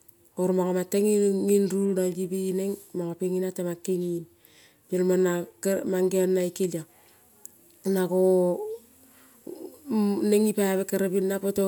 Oro manga mateng ngin nging runaie beneng manga pengina temang kengene piel na kere mangeong nae keliong. neng ng ipaive kere bena poto